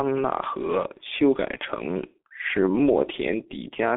那和修改成是末田底迦